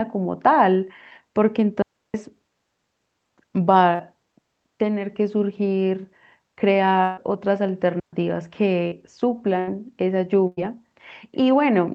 como tal, porque entonces va tener que surgir, crear otras alternativas que suplan esa lluvia. Y bueno,